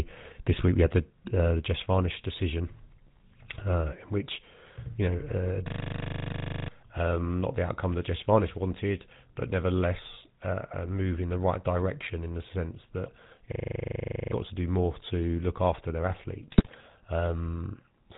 this week we had the, uh, the Jess Varnish decision, uh, in which you know uh, a um, not the outcome that Jess Varnish wanted, but nevertheless uh, a move in the right direction in the sense that you got to do more to look after their athletes. Um, so